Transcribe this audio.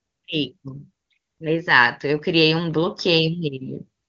Sim. Exato, eu criei um bloqueio nele.